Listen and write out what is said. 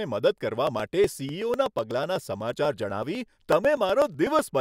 મદદ કરવા માટે સી.ઇ.ઓ.ના પગલાંના સમાચાર જણાવી તમે મારો દિવસ